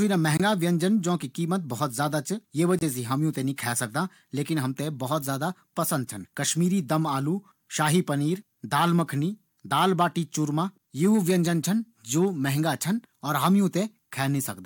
राजमा चावल कढ़ी चावल रायता रोटी सब्जी खीर फलो को कॉकटेल बेहद सरल भोजन छन और मैते बहुत ज्यादा पसंद